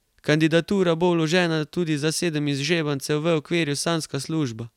Kandidatura bo vložena tudi za sedem izžrebancev v okviru Sanjska služba.